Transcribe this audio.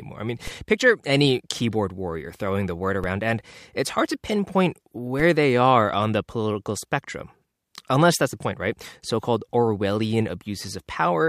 anymore. I mean, picture any keyboard warrior throwing the word around, and it's hard to pinpoint where they are on the political spectrum. Unless that's the point, right? So called Orwellian abuses of power